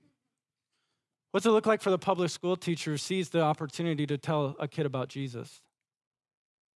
What's it look like for the public school teacher who sees the opportunity to tell a kid about Jesus?